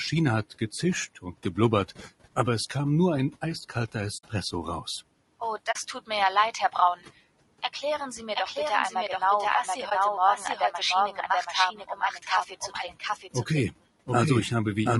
Maschine hat gezischt und geblubbert, aber es kam nur ein eiskalter Espresso raus. Oh, das tut mir ja leid, Herr Braun. Erklären Sie mir doch bitte einmal genau, was Sie heute Morgen an der Maschine gemacht haben, um einen Kaffee zu trinken. Okay, also ich habe wie